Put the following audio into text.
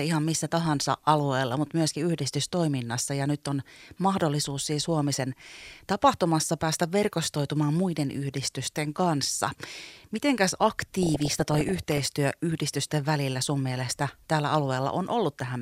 ihan missä tahansa alueella, mutta myöskin yhdistystoiminnassa. Ja nyt on mahdollisuus siis Huomisen tapahtumassa päästä verkostoitumaan muiden yhdistysten kanssa. Mitenkäs aktiivista toi yhteistyö yhdistysten välillä sun mielestä tällä alueella on ollut tähän